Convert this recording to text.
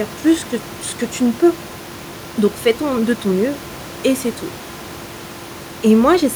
plus que ce que tu ne peux Donc, fais de ton mieux et c'est tout. Et moi, j'essaie